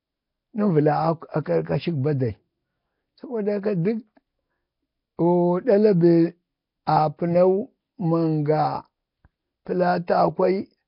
nən valaa a akarkashək badai saboda haka dək ɗala bee apənau, manga, plata akwai